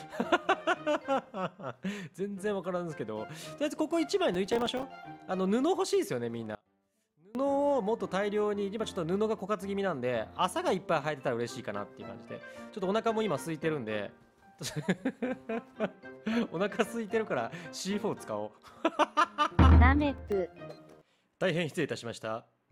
全然わからんですけどとりあえずここ1枚抜いちゃいましょうあの布欲しいですよねみんな布をもっと大量に今ちょっと布が枯渇気味なんで朝がいっぱい生えてたら嬉しいかなっていう感じでちょっとお腹も今空いてるんで お腹空いてるから C4 使おうナメプ大変失礼いたしました